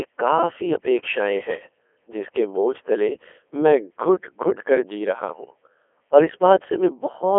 काफी अपेक्षाएं है जिसके बोझ तले मैं घुट घुट कर जी रहा हूँ और इस बात से मैं बहुत